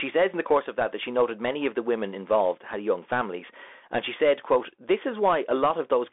she says in the course of that that she noted many of the women involved had young families, and she said, quote, This is why a lot of those